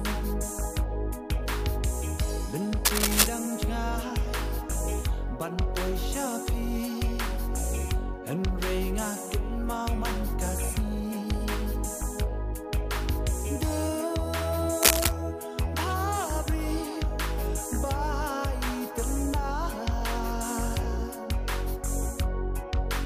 bắn tới cha phi Hân rê ngạc kinh mau mắn cà